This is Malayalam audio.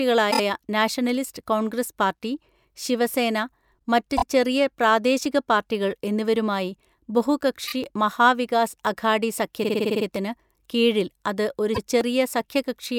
കക്ഷികളായ നാഷണലിസ്റ്റ് കോൺഗ്രസ് പാർട്ടി, ശിവസേന, മറ്റ് ചെറിയ പ്രാദേശിക പാർട്ടികൾ എന്നിവരുമായി ബഹുകക്ഷി മഹാ വികാസ് അഘാഡി സഖ്യത്തിന് കീഴിൽ അത് ഒരു ചെറിയ സഖ്യകക്ഷിയായി